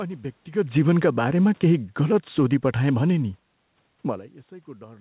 अनि व्यक्तिगत जीवनका बारेमा केही गलत सोधिपठाएँ भने नि? मलाई यसैको डर